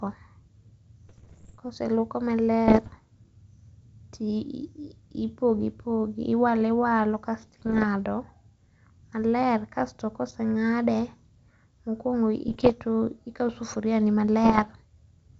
koseluoke maler to ipogo ipogo iwalo iwalo kasto inga'do maler kasto ka osenga'de mokuongo ikawo sufuriani maler